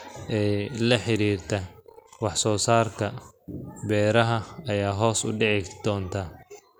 ee la xiriirta wax-soo-saarka beeraha ayaa hoos u dhici doonta,